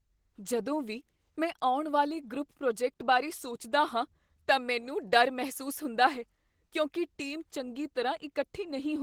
ਜਦੋਂ ਵੀ ਮੈਂ ਆਉਣ ਵਾਲੇ ਗਰੁੱਪ ਪ੍ਰੋਜੈਕਟ ਬਾਰੇ ਸੋਚਦਾ ਹਾਂ ਤਾਂ ਮੈਨੂੰ ਡਰ ਮਹਿਸੂਸ ਹੁੰਦਾ ਹੈ ਕਿਉਂਕਿ ਟੀਮ ਚੰਗੀ ਤਰ੍ਹਾਂ ਇਕੱਠੀ ਨਹੀਂ